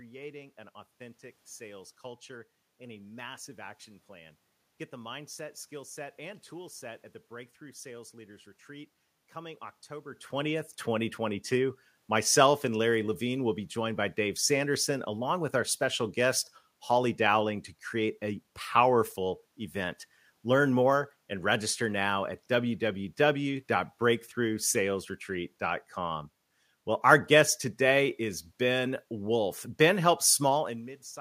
creating an authentic sales culture and a massive action plan. Get the mindset, skill set, and tool set at the Breakthrough Sales Leaders Retreat coming October 20th, 2022. Myself and Larry Levine will be joined by Dave Sanderson, along with our special guest, Holly Dowling, to create a powerful event. Learn more and register now at www.breakthroughsalesretreat.com. Well, our guest today is Ben Wolf. Ben helps small and mid